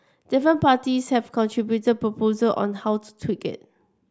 different parties have contributed proposals on how to tweak it